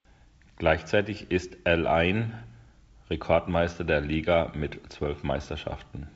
Gleichzeitig ist al Ain Rekordmeister der Liga mit zwölf Meisterschaften.